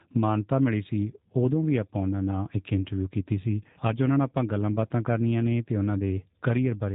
ਮਾਨਤਾ ਮਿਲੀ ਸੀ ਉਦੋਂ ਵੀ ਆਪਾਂ ਉਹਨਾਂ ਨਾਲ ਇੱਕ ਇੰਟਰਵਿਊ ਕੀਤੀ ਸੀ ਅੱਜ ਉਹਨਾਂ ਨਾਲ ਆਪਾਂ ਗੱਲਾਂ ਬਾਤਾਂ ਕਰਨੀਆਂ ਨੇ ਤੇ ਉਹਨਾਂ ਦੇ ਕੈਰੀਅਰ ਬਾਰੇ